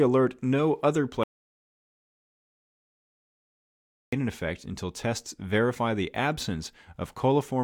alert, no other places in effect until tests verify the absence of coliform